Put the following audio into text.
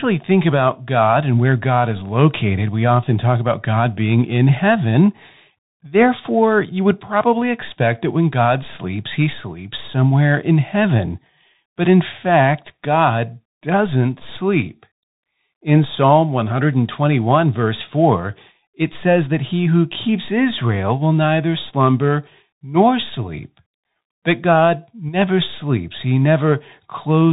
think about God and where God is located, we often talk about God being in heaven. Therefore, you would probably expect that when God sleeps, he sleeps somewhere in heaven. But in fact, God doesn't sleep. In Psalm 121, verse 4, it says that he who keeps Israel will neither slumber nor sleep that God never sleeps, He never